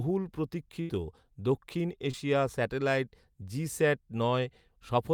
বহুল প্রতীক্ষিত দক্ষিণ এশিয়া স্যাটেলাইট 'জিস্যাট নয়'